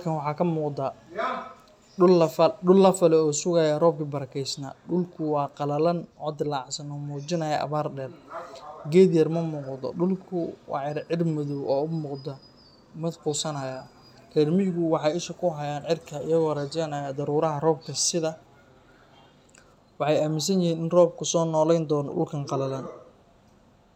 waxa kamuqda duul lafalay o sugaya robka barakeysna duulku wa qalalan o dilacsan o mujinayo abaar dheer ged yar mamuqdo dulka wa cercer madow o muqda mid qusanaya. Re miigu waxay rajeynayan daruuraha robka sida waxay aminsanyahin inu robka so noleyn doono dulkan qalalan.